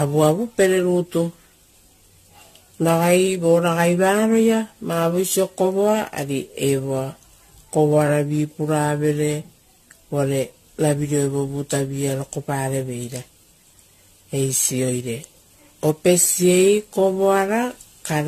avuavupere rutu. Vo ragai varoia vavoisio kovoa, ari evoa kovoaravi puravere, uvare ravireo evo vutavi-ia rokopareveira eisi, oire opesiei kovoara voava